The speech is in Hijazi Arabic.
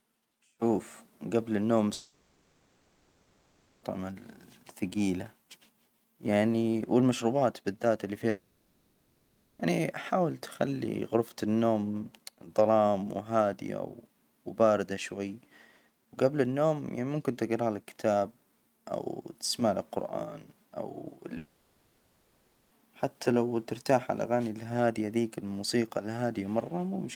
شوف جبل النوم الأطعمة الثجيلة يعني، والمشروبات بالذات اللي فيها يعني حاول تخلي غرفة النوم ظلام وهادية و باردة شوي، وجبل النوم، يعني ممكن تجرالك كتاب أو تسمعلك قرآن أو إللي حتى لو ترتاح على الأغاني الهادية ذيك الموسيقى الهادية مرة مو